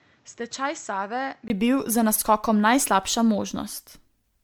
Stečaj Save bi bil z naskokom najslabša možnost.